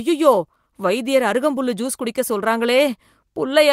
ஐயய்யோ, வைத்தியர் அருகம்புல்லு ஜூஸ் குடிக்க சொல்றாங்களே. புல்லையெல்லாம்